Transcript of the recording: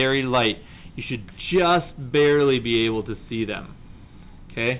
light you should just barely be able to see them. Okay,